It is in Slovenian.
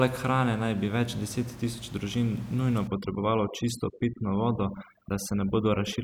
Poleg hrane naj bi več deset tisoč družin nujno potrebovalo čisto pitno vodo, da se ne bodo